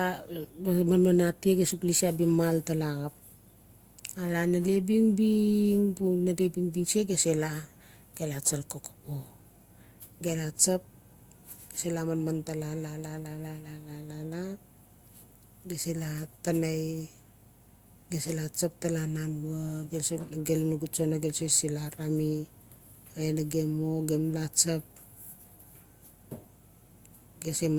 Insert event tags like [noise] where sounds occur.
la manman atia lisi mal ta la xap ala nale bingbing nale bingbing se gem sela tsal kokopo gem la tsap gem se la manman tala la-la-la-la gem se la tanai tsap tala nanua gelu nugu tsona gelu se sisil arara mi aia nagen mo gem la tsap [noise] gem se